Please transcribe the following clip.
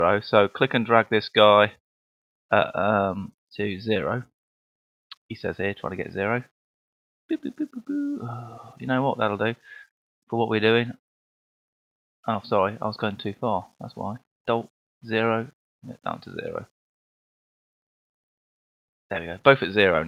So click and drag this guy uh, um, to zero he says here, trying to get zero. Boop, boop, boop, oh, you know what that'll do for what we're doing? Oh, sorry, I was going too far. That's why. Dalt, zero, down to zero. There we go, both at zero